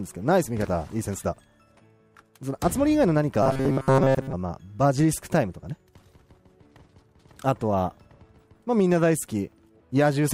ですけど、ナイス見方、いいセンスだ。その熱盛以外の何かで今考えてるのが、まあ、バジリスクタイムとかね。あとは、まあみんな大好き、野獣